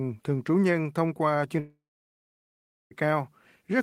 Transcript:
thành thường trú nhân thông qua chương cao. Rất